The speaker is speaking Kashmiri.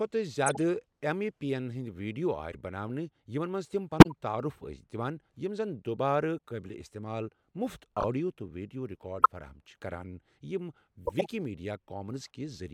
کھۄتہٕ زیادٕ ایٚم ایی پی یَن ہِنٛدۍ ویٖڈیو آیہٕ بناونہٕ یِمن منٛز تِم پنُن تعارُف ٲسۍ دِوان، یِم زن دُبارٕ قٲبلہِ اِستعمال مفت آڈیو تہٕ ویٖڈیو رِکارڈ فراہم چھِ کَران، یِم وِکِمیڈیا کامنز کہِ ذٔریعہٕ